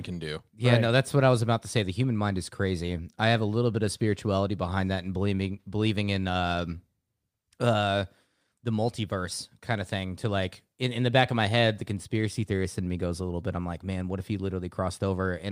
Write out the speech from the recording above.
can do. Yeah, right. no, that's what I was about to say. The human mind is crazy. I have a little bit of spirituality behind that and believing believing in um, uh, the multiverse kind of thing. To like in, in the back of my head, the conspiracy theorist in me goes a little bit. I'm like, man, what if he literally crossed over and